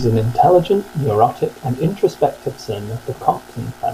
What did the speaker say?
an intelligent, neurotic, and introspective son of the Compson Family.